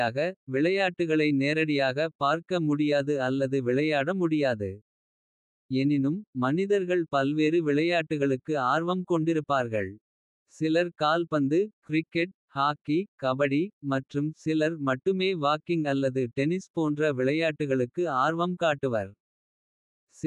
விளையாட்டுகளை நேரடியாக பார்க்க முடியாது. அல்லது விளையாட முடியாது எனினும் மனிதர்கள். பல்வேறு விளையாட்டுகளுக்கு ஆர்வம் கொண்டிருப்பார்கள். சிலர் கால்பந்து கிரிக்கெட் ஹாக்கி கபடி. மற்றும் சிலர் மட்டுமே வாக்கிங் அல்லது டெனிஸ். போன்ற விளையாட்டுகளுக்கு ஆர்வம் காட்டுவர்.